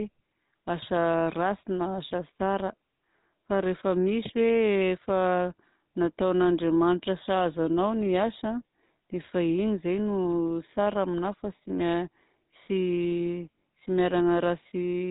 asa ratsy na asa tsara fa rehefa misy hoe efa nataon'Adriamanitra sahaza anao ny asa dia efa iny izay no tsara aminahy fa tsy miharagna raha